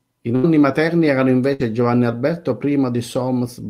I nonni materni erano invece Giovanni Alberto I di